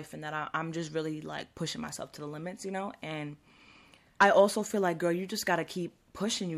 and that I, am just really like pushing myself to the limits, you know? And I also feel like, girl, you just gotta keep pushing. You